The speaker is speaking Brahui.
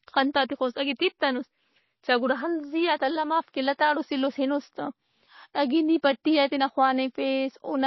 خنتا تِخوس اگہ تِتنُس چاگُڑا ہندن زیا تہ اللہ معاف کے لتاڑوس اِلّوس ہنوس تہ۔ اگہ نی پٹیا ئے تینا خوانفس اونا